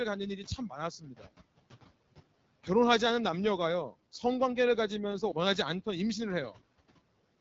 갖는 일이 참 많았습니다. 결혼하지 않은 남녀가요 성관계를 가지면서 원하지 않던 임신을 해요.